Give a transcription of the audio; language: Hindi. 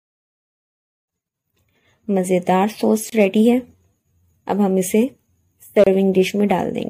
मज़ेदार सॉस रेडी है अब हम इसे सर्विंग डिश में डाल